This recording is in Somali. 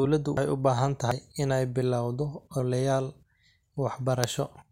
Dawladdu waxay u baahan tahay inay bilowdo ololeyaal waxbarasho.